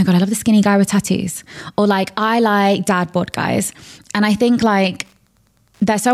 God, I love the skinny guy with tattoos. Or like, I like dad bod guys. And I think like there's so